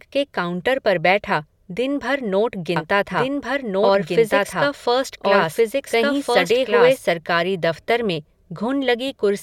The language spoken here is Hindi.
के काउंटर पर बैठा, दिन भर नोट गिनता था, और फ़िज़िक्स का फ़र्स्ट क्लास, कहीं सडे हुए सरकारी दफ़्तर में, घुन लगी कुर्सी